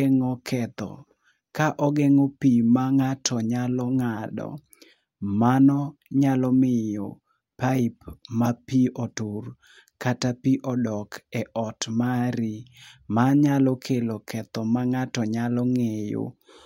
Ogengo ketho, ka ogengo pii ma ng'ato nyalo ng'ado mano nyalo miyo pipe ma tii otur, kata pii odok e ot mari manyalo kelo ketho ma ngato nyalo ngeyo